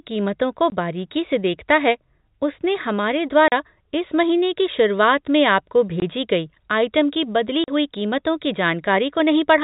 कीमतों को बारीकी से देखता है, उसने हमारे द्वारा इस महीने की शुरुआत में आपको भेजी गई आइटम की बदली हुई कीमतों की जानकारी को नहीं पढ़ा।